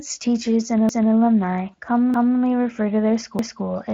teachers and alumni commonly refer to their school as